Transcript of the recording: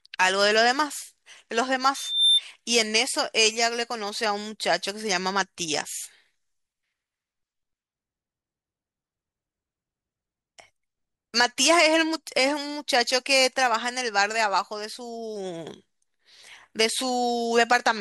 algo de los demás, de los demás. Y en eso ella le conoce a un muchacho que se llama Matías. Matías es, el mu- es un muchacho que trabaja en el bar de abajo de su, de su departamento.